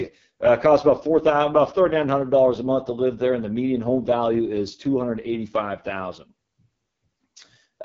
uh, costs about four thousand, about thirty nine hundred dollars a month to live there, and the median home value is two hundred eighty five thousand.